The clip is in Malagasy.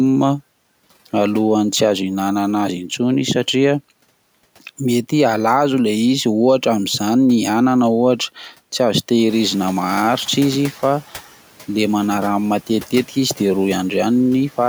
alohan'ny tsy azo hihinanana azy intsony satria mety halazo le izy ohatra amin'izany ny anana ohatra tsy azo tehirizina maharitra izy fa lemana rano matetitetika izy de roa andro ihany ny